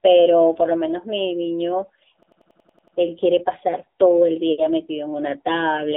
pero por lo menos mi niño, él quiere pasar todo el día metido en una tabla,